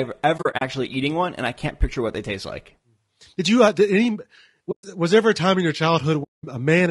ever, ever actually eating one, and I can't picture what they taste like. Did you? Uh, did any? Was was there ever a time in your childhood a man